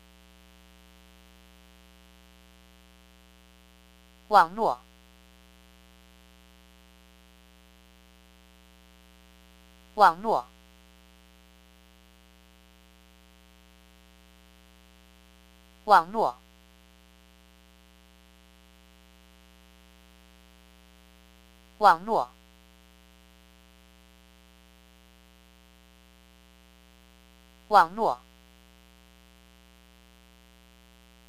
网络，网络，网络，网络。网络，